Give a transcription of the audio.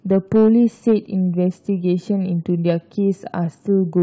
the police said investigation into their cases are still